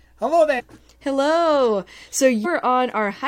Hello there. Hello. So you were on our